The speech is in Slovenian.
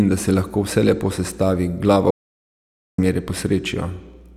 in da se lahko vse lepo sestavi, glava razmere posrečijo.